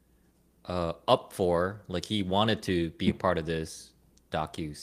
uh, up for. Like he wanted to be a part of this docu